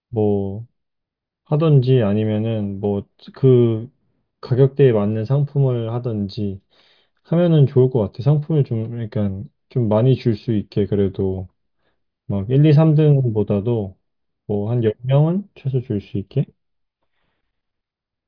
뭐 하든지 아니면은 뭐 그 가격대에 맞는 상품을 하든지 하면은 좋을 것 같아. 상품을 좀 그러니까 좀 많이 줄 수 있게 그래도 막 1, 2, 3등보다도 뭐 한 10명은 최소 줄 수 있게?